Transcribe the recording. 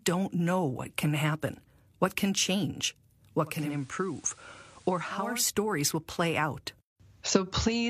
don't know what can happen, what can change, what can improve, or how our stories will play out. So please